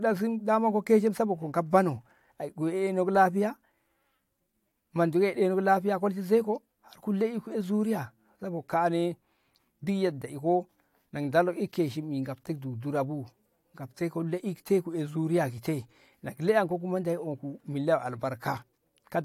suɗat sabo ka gaf bano Deyi ai lahiya manduye ku ɗeino lahiya a koli zaiko har ku ai zuriya sabot kaa'a ne duk yad iko ni dala i keshi gaf yo dudura bu gaf te ka i zuriya ki te na ku laƴanko kuma Deyi iku zuriya yo ki albarka kada